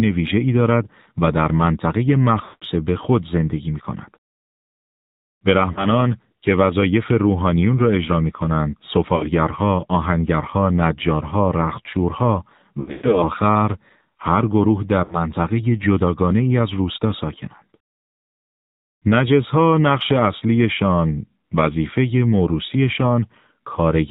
ویژه ای دارد و در منطقه مخصوص به خود زندگی می کند. رحمنان، که وظایف روحانیون را اجرا می کنند، سفالگرها، آهنگرها، نجارها، رختشورها و الی آخر هر گروه در منطقه جداگانه ای از روستا ساکنند. نجزها نقش اصلیشان، وظیفه موروسیشان، کارگری